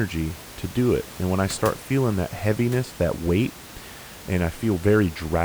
energy to do it. And when I start feeling that heaviness, that weight, and I feel very